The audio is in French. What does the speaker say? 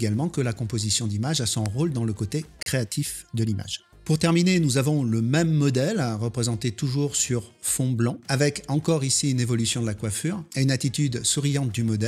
également que la composition d'image a son rôle dans le côté créatif de l'image. Pour terminer, nous avons le même modèle, représenté toujours sur fond blanc, avec encore ici une évolution de la coiffure, et une attitude souriante du